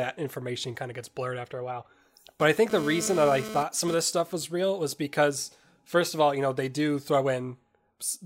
that information kind of gets blurred after a while. But I think the reason that I thought some of this stuff was real was because first of all, you know, they do throw in